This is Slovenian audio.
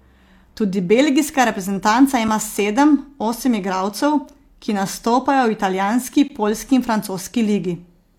Tudi belgijska reprezentanca ima sedem, osem igralcev, ki nastopajo v italijanski, poljski in francoski ligi.